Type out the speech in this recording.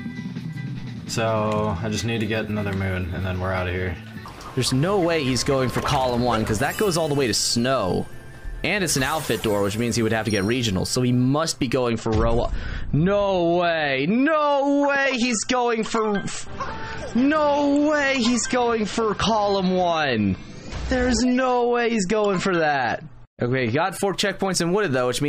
So I just need to get another moon, and then we're out of here. There's no way he's going for column one, because that goes all the way to snow. And it's an outfit door, which means he would have to get regional. So he must be going for row. No way. No way he's going for... No way he's going for column one. There's no way he's going for that. Okay, he got four checkpoints in wooded though, which